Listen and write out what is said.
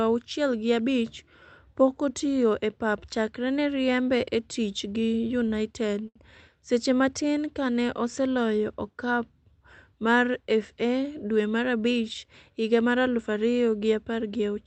auchiel gi abich, pok otiyo e pap chakre ne riembe e tich gi United seche matin kane oseloyo okap mar FA dwe mar abich higa mar aluf ariyo gi apar gi